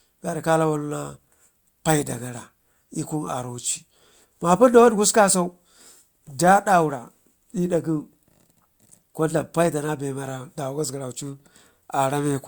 gaadaka lawan na paida gara l'kun aroci mapindawad kusƙu kasau ja daura l'da gən kwa dlam paida na be me mewara dauwa gasgaraucinkun areme